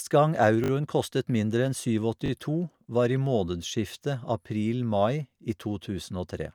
gang euroen kostet mindre enn 7,82, var i månedsskiftet april-mai i 2003.